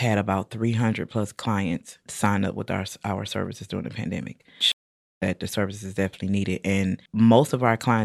had about 300 plus clients sign up with our, our services during the pandemic. Shows that the service is definitely needed. And most of our clientele